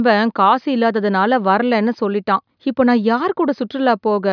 நண்பன் காசு இல்லாததனால வரலைன்னு சொல்லிட்டா. இப்போ நான் யார்கூட சுற்றுலா போக